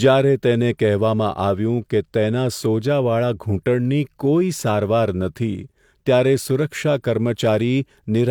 જ્યારે તેને કહેવામાં આવ્યું કે તેના સોજાવાળા ઘૂંટણની કોઈ સારવાર નથી ત્યારે સુરક્ષા કર્મચારી